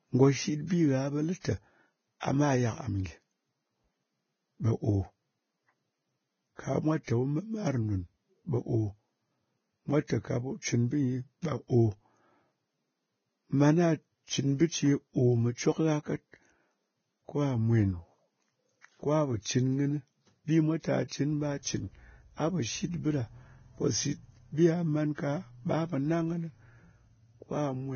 Go shit bi gha ɓa lita a mat a yak am gyi, ɓa o, ka mwa lita a mat am nun, ɓa o, mwa ta ka u cin binyi o, mana cin bicā ko cin cok gha kat, ko a mwen a pa cin kɨni bin mwa a cin. A pa shit biɗa posit bigha a man ka, a pannang kɨni, kwa a